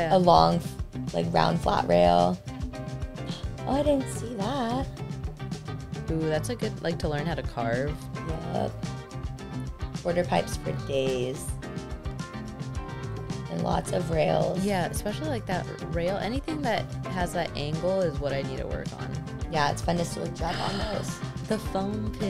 A long, like, round flat rail. Oh, I didn't see that. Ooh, that's a good like to learn how to carve. Yep. Quarter pipes for days. And lots of rails. Yeah, especially like that rail. Anything that has that angle is what I need to work on. Yeah, it's fun to still jump on those. the foam